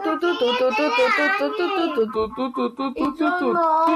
manifestantes, los británicos abrieron